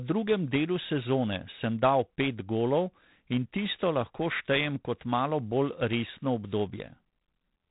drugem delu sezone sem dal pet golov in tisto lahko štejem kot malo bolj resno obdobje.